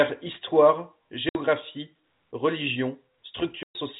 histoire, géographie, religion, structures